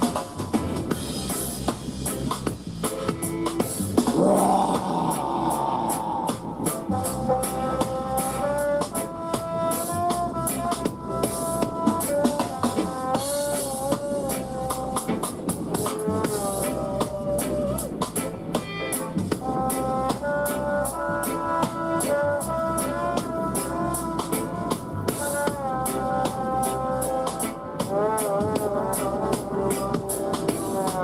Thank you.